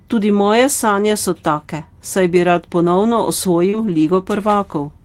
Tudi moje sanje so take, saj bi rad ponovno osvojil ligo prvakov.